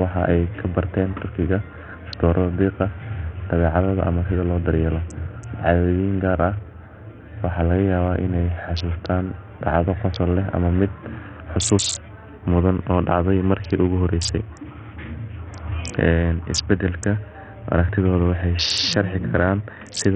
waxyala ee ka barten turkiga mase doradha mase diqa ama sitha li daryelo cadhowin gar ah waxaa lagayawa in ee xasustan dacdo tas oo leh ama mid xasus mudan tas oo dacde marki ogu horeyse ee isbadalka aragtidhoda waxe sharxi karan sitha